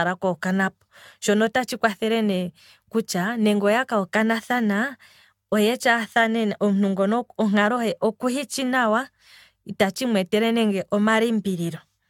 okuhokana po, shono otatshi kwathele ne kutya nenge oyaka hokana thana oye tshaathane, omuntu ngono onkalo he okuhi tshi nawa, itatshi mweetele nande omalimbililo.